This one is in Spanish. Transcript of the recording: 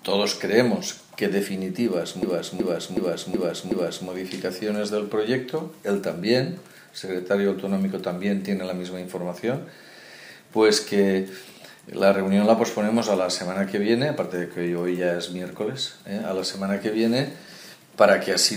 todos creemos que definitivas modificaciones del proyecto, él también, secretario autonómico también tiene la misma información, pues que la reunión la posponemos a la semana que viene, aparte de que hoy ya es miércoles, ¿eh? a la semana que viene, para que así